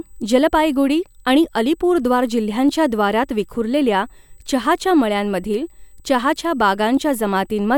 जलपाईगुडी आणि अलीपुरद्वार जिल्ह्यांच्या द्वारांत विखुरलेल्या चहाच्या मळ्यांमधील चहाच्या बागांच्या जमातींमध्ये